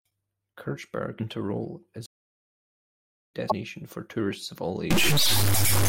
Kirchberg in Tirol is destination for tourists of all ages.